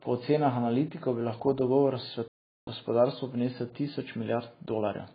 Po ocenah analitikov bi lahko dogovor svetovnemu gospodarstvu prinesel tisoč milijard dolarjev.